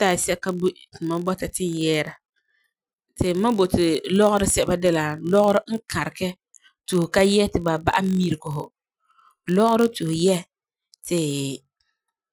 sɛka boi ti ma bɔta ti n yɛɛra ti ma boti mam boti lɔgesɛba de la lɔgerɔ n karege ti fu ka yɛti la ma'a mirigi fu. Lɔgerɔ ti fu yɛ ti